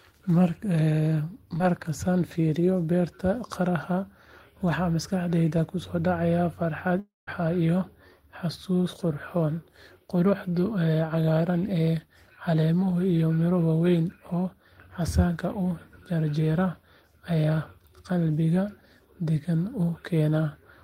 Markaasaan fiiriyay beerta qaraha, waxa maskaxdayda kusoo dhacay farxad iyo xasuus qurxoon. Quruxda cagaaran ee caleemaha, iyo miro waaweyn oo casaanka u janjeera ayaa qalbiga deganaan u keena.